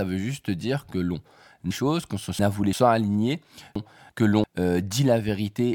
veut juste dire que l'on avoue les choses, qu'on se sent aligné, que l'on euh, dit la vérité